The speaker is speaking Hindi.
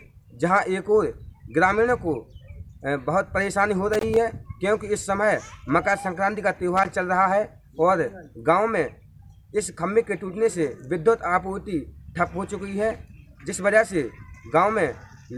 जहां एक और ग्रामीणों को बहुत परेशानी हो रही है क्योंकि इस समय मकर संक्रांति का त्यौहार चल रहा है और गांव में इस खम्भे के टूटने से विद्युत आपूर्ति ठप हो चुकी है जिस वजह से गांव में